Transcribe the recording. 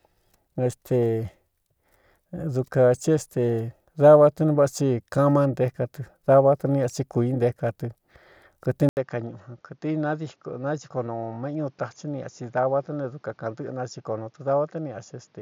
este dukā cí éste dava tɨ ne váꞌa tsi kamá ntéka tɨ dava tɨ né achí kui nté ka tɨ kɨtɨ n nté ka ñuꞌu jan kɨtɨ inadinachiko nuu méꞌñú tachí ni axi dava tɨn ne duka kāꞌantɨ́ꞌɨ naxhiko nuu tɨ dava tɨ́ ni a xí éste